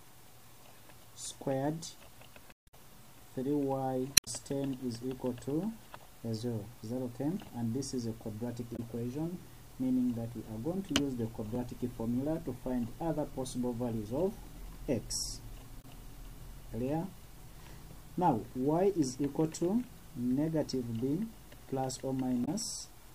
squared 3y plus 10 is equal to 0 is that okay and this is a quadratic equation meaning that we are going to use the quadratic formula to find other possible values of x. Clear? Now, y is equal to negative b plus or minus